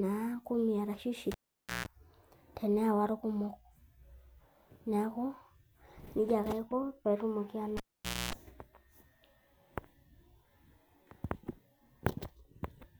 naa kumi arashu shirini, teneewa irkumok. Neeku, nejia ake aiko petumoki ainoto.